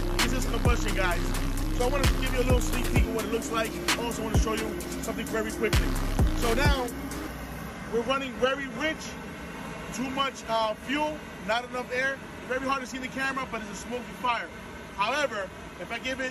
This is combustion, guys. So I want to give you a little sneak peek of what it looks like. I also want to show you something very quickly. So now, we're running very rich, too much uh, fuel, not enough air. Very hard to see in the camera, but it's a smoky fire. However, if I give it